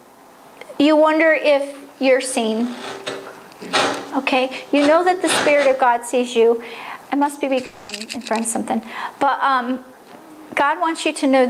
you wonder if you're seen. Okay? You know that the Spirit of God sees you. It must be because in front of something. But um, God wants you to know